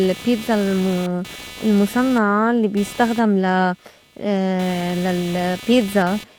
البيتزا ال- المُصنّعة الّي بيستخدم لا لل بيتزا